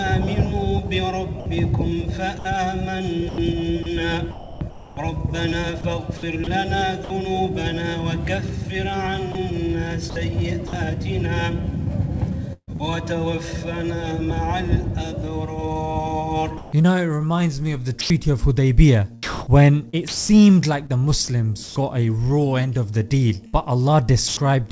آمنوا بربكم فآمنا ربنا فاغفر لنا ذنوبنا وكفر عنا سيئاتنا You know, it reminds me of the Treaty of Hudaybiyah when it seemed like the Muslims got a raw end of the deal but Allah described